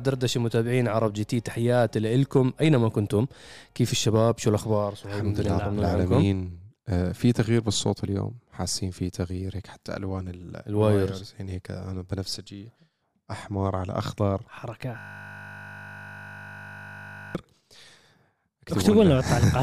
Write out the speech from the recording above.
دردشة متابعين عرب جي تي تحيات لكم أينما كنتم كيف الشباب شو الأخبار الحمد لله رب العالمين آه في تغيير بالصوت اليوم حاسين في تغيير هيك حتى ألوان الوايرز يعني هيك أنا بنفسجي أحمر على أخضر حركات اكتبوا لنا